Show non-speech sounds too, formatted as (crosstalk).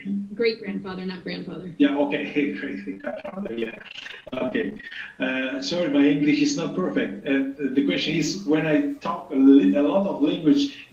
great grandfather, not grandfather. Yeah. Okay. (laughs) great grandfather. Yeah. Okay. Uh, sorry, my English is not perfect. Uh, the question is, when I talk a, a, lot of language